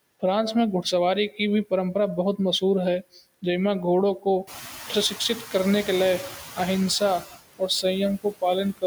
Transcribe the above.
फ्रांस में घुड़सवारी की भी परंपरिक भात मशहूर है। जय में घोड़ों को प्रशिक्षित करने के लिए, अहिंसा और संयम का पालन